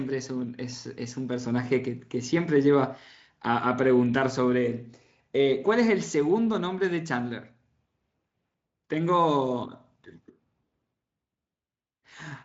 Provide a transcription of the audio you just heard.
es un, es, es un personaje que, que siempre lleva a, a preguntar sobre él. Eh, ¿cuál es el segundo nombre de Chandler? Tengo...